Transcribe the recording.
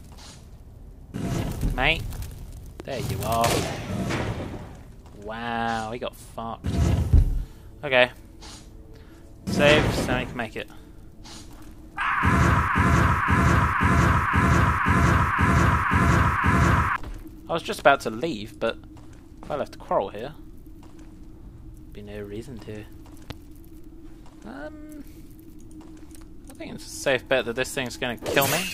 hey. Mate, there you are. Wow, he got fucked. Okay. Save, so I can make it. Bollocks! I was just about to leave, but if I left a Quarrel here, be no reason to. Um, I think it's a safe bet that this thing's gonna kill me.